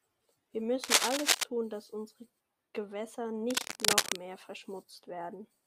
Wir müssen alles tun, dass unsere Gewässer nicht noch mehr verschmutzt werden.